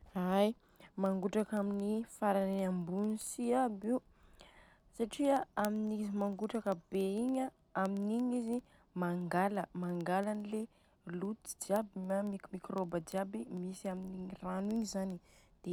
Ai mangotraka amin'ny farany ambony si aby io satria amin'ny izy mangotraka be igny an aminigny izy a mangala mangala anle loto jiaby na mikimikrôba jiaby misy amin'ny i rano igny zany,